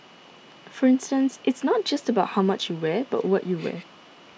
for instance it's not just about how much you wear but what you wear